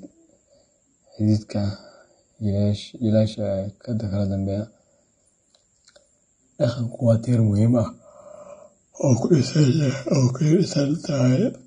xidhiidhka jiilasha kala dambeeya. Dhaqanku waa tiir muhiim ah oo ay ku dhisan tahay